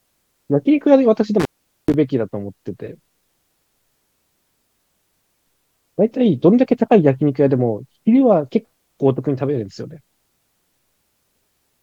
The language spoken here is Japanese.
焼肉屋で私でべきだと思ってて、大体どんだけ高い焼肉屋でも、昼は結構お得に食べれるんですよね。